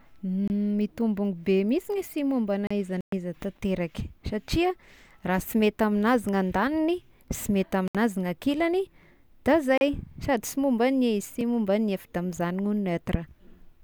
Mitombogny be mihisy ny sy momba na iza na iza tanteraky satria raha sy mety amignazy ny andagniny, sy mety amignazy ny ankilagny da zay sady sy momban' i izy no sy momban'ia fa da mijagnona ho neutre ah.